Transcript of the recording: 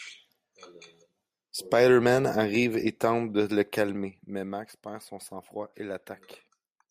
Spider-Man arrive et tente de le calmer, mais Max perd son sang-froid et l'attaque.